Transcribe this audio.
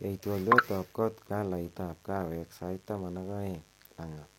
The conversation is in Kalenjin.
yai twolyot ab koot kalait ab kaaweek sait taman ak oeng lang'at